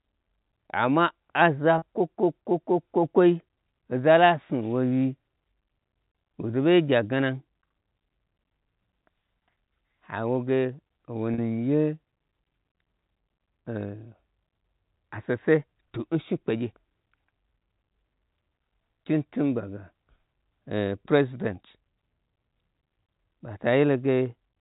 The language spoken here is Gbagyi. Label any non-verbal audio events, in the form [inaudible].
amma aza kwokwoi oza lasnu nwo wyi woto ɓei gye agnanam hawoge owonu ye [hesitation] asese tu n shni kpegye tun tun ɓaga [hesitation] president ɓata yeloge